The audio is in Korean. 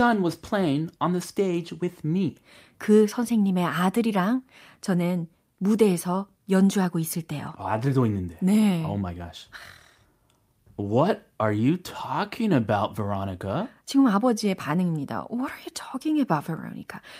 son was playing on the stage with me. 그 선생님의 아들이랑 저는 무대에서 연주하고 있을 때요. 어, 아들도 있는데. 네. Oh my gosh. What are you talking about, Veronica? 지금 아버지의 반응입니다. What are you talking about, Veronica?